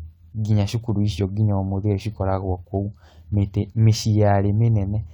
nginya curuku icio nginya ũmũthĩ ũyũ cikoragwo kuo, mĩciĩ yarĩ mĩnene